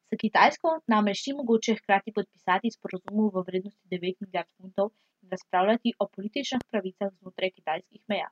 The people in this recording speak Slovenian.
S Kitajsko namreč ni mogoče hkrati podpisati sporazumov v vrednosti devet milijard funtov in razpravljati o političnih pravicah znotraj kitajskih meja.